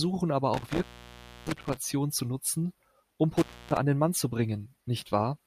versuchen aber Situation zu nutzen, um an den Mann zu bringen, nicht wahr?